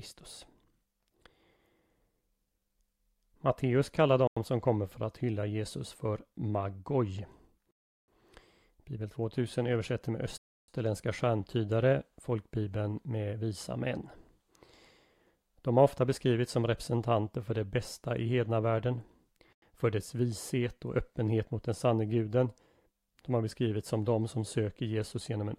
Matteus kallar de som kommer för att hylla Jesus för magoj. Bibel 2000 översätter med österländska stjärntydare, folkbibeln med visa män. De har ofta beskrivits som representanter för det bästa i hednavärlden, för dess vishet och öppenhet mot den sanne guden. De har beskrivits som de som söker Jesus genom en